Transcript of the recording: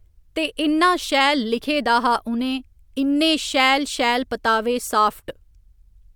ते इन्ना शैल लिखे दा हा उ'नें इन्ने शैल शैल पतावे साफ्ट